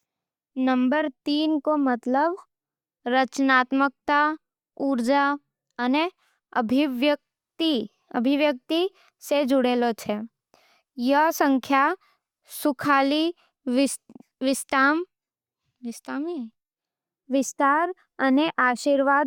नंबर तीन रो मतलब रचनात्मकता, ऊर्जा अने अभिव्यक्ति सै जोड़ा जावे। ई संख्या खुशहाली, विस्तार अने आशावाद